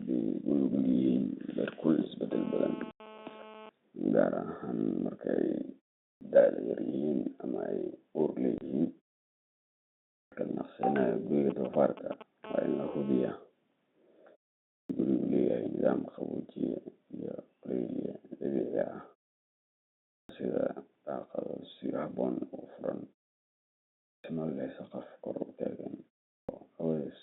bay ugu nugul yihiin heerkul isbeddel badan, gaar ahaan marka ay da'da yar yihiin ama ay uur leeyihiin. Marka la naqshadeynayo guriga doofarka, waa in la hubiyaa gurigu leeyahay nidaam qaboojiye iyo kulayliye dabiici ah sida daaqado si habboon u furan, dhismo leh saqaf kor u taagan oo hawada